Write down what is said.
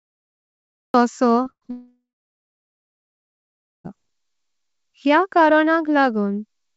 ससो हेआ कारणांक लागुं